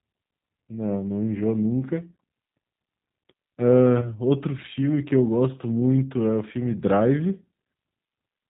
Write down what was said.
Não, não enjoo nunca. Ah, outro filme que eu gosto muito é o filme Drive.